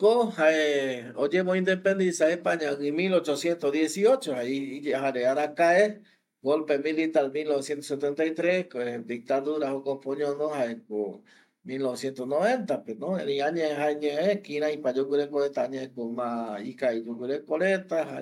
ko jae oyemo independisa españa gui mil ochociento diesiocho jare arakae golpe militar mil noveciento setenta i tres dictura jokope oñono jaeko mil noveciento noventa pe no erei jayae añae kiraipa yoguɨreko reta, añae ko ma ikavi yoguɨreko reta jare